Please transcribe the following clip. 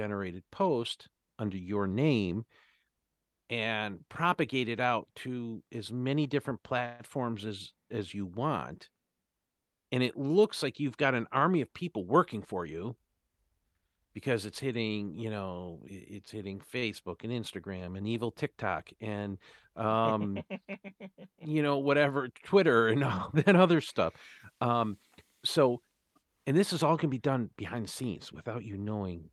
generated post under your name and propagate it out to as many different platforms as as you want and it looks like you've got an army of people working for you because it's hitting you know it's hitting facebook and instagram and evil tiktok and um you know whatever twitter and all that other stuff um so and this is all can be done behind the scenes without you knowing